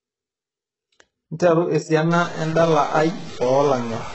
nteru esiana endala ai oo lanyor